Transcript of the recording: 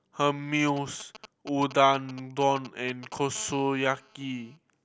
Hummus and Kushiyaki